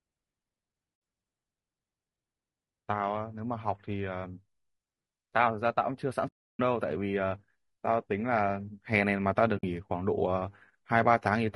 tao á, nếu mà học thì ờ, tao thực ra tao cũng chưa sẵn đâu tại vì ờ, tao tính là hè này mà tao được nghỉ khoảng độ ờ, hai ba tháng thì